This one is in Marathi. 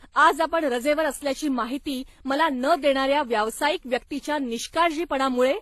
आज आपण रजेवर असल्याची माहिती मला न देणाऱ्या व्यावसायिक व्यक्तीच्या निष्काळजीपणामुळे